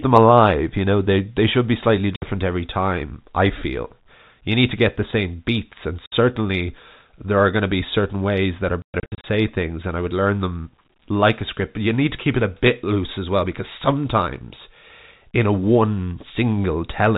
them alive, you know, they they should be slightly different every time, I feel. You need to get the same beats and certainly there are going to be certain ways that are better to say things, and I would learn them like a script. But you need to keep it a bit loose as well, because sometimes in a one single telling,